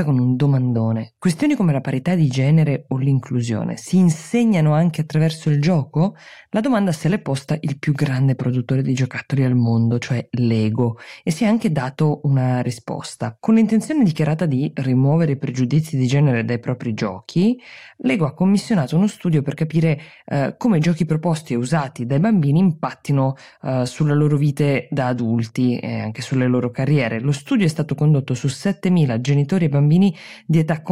con un domandone. Questioni come la parità di genere o l'inclusione si insegnano anche attraverso il gioco? La domanda se l'è posta il più grande produttore di giocattoli al mondo, cioè Lego, e si è anche dato una risposta. Con l'intenzione dichiarata di rimuovere i pregiudizi di genere dai propri giochi, Lego ha commissionato uno studio per capire eh, come i giochi proposti e usati dai bambini impattino eh, sulla loro vite da adulti e anche sulle loro carriere. Lo studio è stato condotto su 7000 40.000 genitori e bambini di età